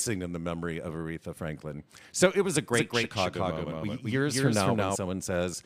in the memory of Aretha Franklin. So it was a great Chicago moment. We, years from now, when someone says,